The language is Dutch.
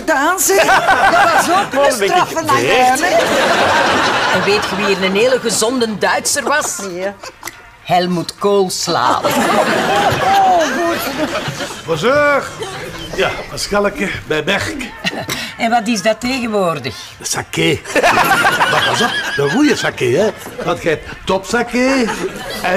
Daan, Dat was ook een straffe En weet je wie hier een hele gezonde Duitser was? Nee. Helmut Kool slaan. Bazeur. Ja, een schelkje bij Berg. En wat is dat tegenwoordig? De saké. maar pas op, de goede saké, hè. Want je hebt topsaké en